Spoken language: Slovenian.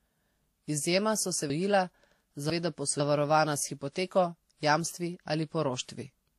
Izjema so seveda posojila, zavarovana s hipoteko, jamstvi ali poroštvi.